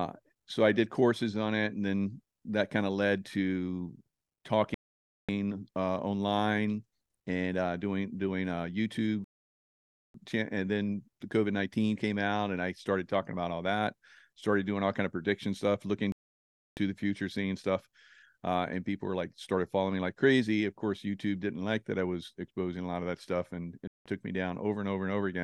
so I did courses on it, and then that kind of led to talking uh, online and uh, doing doing uh, YouTube, and then the COVID nineteen came out, and I started talking about all that started doing all kind of prediction stuff, looking to the future, seeing stuff. Uh, and people were like started following me like crazy. Of course, YouTube didn't like that I was exposing a lot of that stuff, and it took me down over and over and over again.